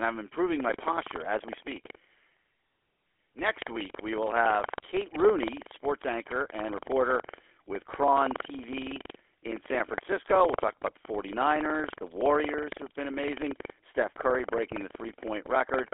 I'm improving my posture as we speak. Next week, we will have Kate Rooney, sports anchor and reporter with KRON TV in San Francisco. We'll talk about the 49ers, the Warriors, who've been amazing, Steph Curry breaking the three point record,